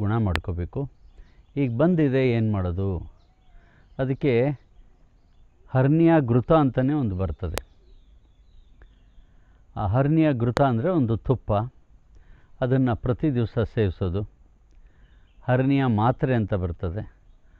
ಗುಣ ಮಾಡ್ಕೋಬೇಕು ಈಗ ಬಂದಿದೆ ಏನು ಮಾಡೋದು ಅದಕ್ಕೆ ಹರ್ನಿಯ ಘೃತ ಅಂತಲೇ ಒಂದು ಬರ್ತದೆ ಆ ಹರ್ನಿಯ ಘೃತ ಅಂದರೆ ಒಂದು ತುಪ್ಪ ಅದನ್ನು ಪ್ರತಿ ದಿವಸ ಸೇವಿಸೋದು ಹರ್ನಿಯ ಮಾತ್ರೆ ಅಂತ ಬರ್ತದೆ